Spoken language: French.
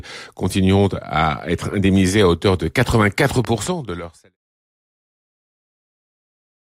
continueront à être indemnisés à hauteur de 84% de leur salaire net pendant les deux prochains mois.